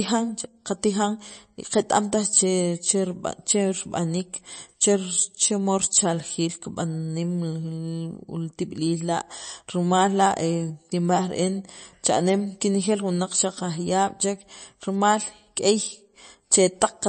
qatijan cha qatijan y qet- am taj che rub'aniik che cher mod richaljiil rib'aniim li tib'iliil la' rimal la' kinb'aj re'en cha'neem kinejeel wunaq xaq aj yaab' chek rimal k'ey chetaq